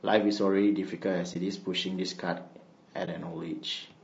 life is already difficult as IT is pushing this cart at an old age